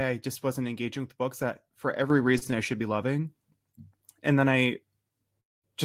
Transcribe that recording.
I just wasn't engaging with books that for every reason I should be loving. And then I just made the conscious